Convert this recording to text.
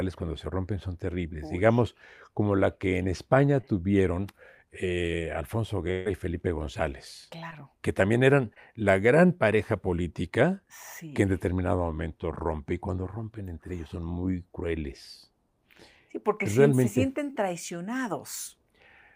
cuando se rompen son terribles, digamos como la que en España tuvieron eh, Alfonso Guerra y Felipe González. Claro. Que también eran la gran pareja política que en determinado momento rompe. Y cuando rompen entre ellos son muy crueles porque se sienten traicionados.